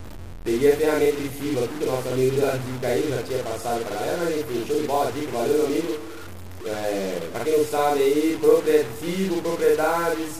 Peguei a ferramenta de FIBA aqui, que o nosso amigo deu a dica aí, já tinha passado pra galera, mas enfim, show de bola a dica, valeu meu amigo. É, para quem não sabe aí, propriedade, FIBO, propriedades,